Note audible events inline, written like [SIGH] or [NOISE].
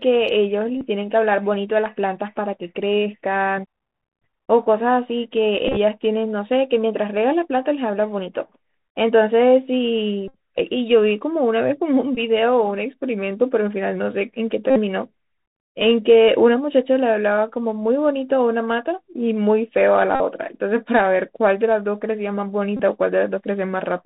que ellos les tienen que hablar bonito a las plantas para que crezcan o cosas así que ellas tienen, no sé, que mientras riegan las plantas les hablan bonito. Entonces, sí, y yo vi como una vez como un video o un experimento, pero al final no sé en qué terminó en que una muchacha le hablaba como muy bonito a una mata y muy feo a la otra. Entonces, [LAUGHS] para ver cuál de las dos crecía más bonita o cuál de las dos crecía más rápido.